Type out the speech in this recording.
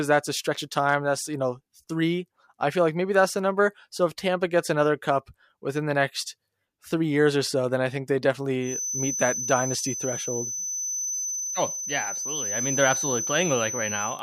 that's a stretch of time. That's, you know, three. I feel like maybe that's the number. So if Tampa gets another cup within the next three years or so, then I think they definitely meet that dynasty threshold. Oh, yeah, absolutely. I mean, they're absolutely playing like right now.